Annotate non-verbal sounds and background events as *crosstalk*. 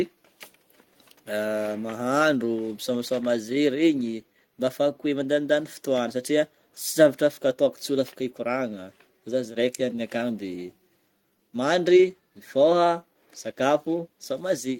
*hesitation* mahandro, misaomasaoma jeux regny mba afahako hoe mandanindany fotoagna satria tsisy zavatra afaka ataoko tsony afaka hikoragna fa zah izy raiky ihany ny akagny de mandry, mifôha, misakafo, misaoma jeux